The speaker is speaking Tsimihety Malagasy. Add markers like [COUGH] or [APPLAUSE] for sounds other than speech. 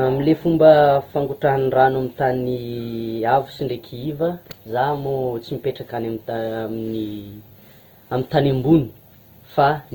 fomba fampangotrahana rano amin'ny tany avo sy ndreky iva, za moa tsy mipetra amin'ny [HESITATION] amin'ny tany ambony fa